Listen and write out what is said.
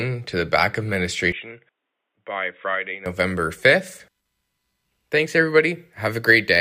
in to the back administration by Friday, November 5th. Thanks, everybody. Have a great day.